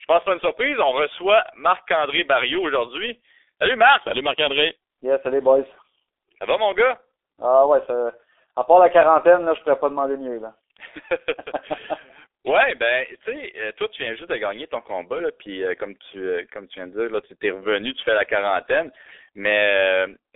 je pense pas une surprise, on reçoit Marc-André Barriot aujourd'hui. Salut, Marc. Salut, Marc-André. Yes, salut, boys. Ça va, mon gars? Ah, ouais, à part la quarantaine, je je pourrais pas demander mieux, là. ouais, ben, tu sais, euh, toi, tu viens juste de gagner ton combat, puis euh, comme, tu, euh, comme tu viens de dire, là, tu t'es revenu, tu fais la quarantaine, mais